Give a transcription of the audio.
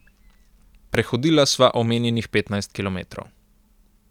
Prehodila sva omenjenih petnajst kilometrov.